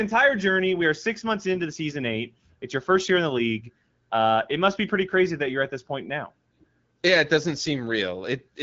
entire journey, we are six months into the season eight. It's your first year in the league. Uh, it must be pretty crazy that you're at this point now. Yeah, it doesn't seem real. It